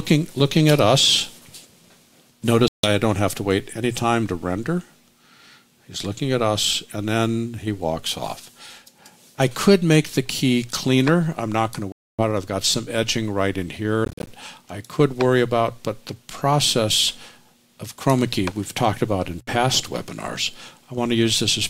looking, looking at us. Notice I don't have to wait any time to render. He's looking at us, and then he walks off. I could make the key cleaner. I'm not going to worry about it. I've got some edging right in here that I could worry about, but the process of chroma key we've talked about in past webinars. I want to use this as